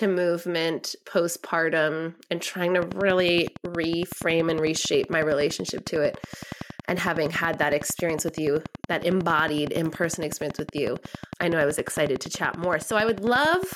movement postpartum and trying to really reframe and reshape my relationship to it. And having had that experience with you, that embodied in person experience with you, I know I was excited to chat more. So I would love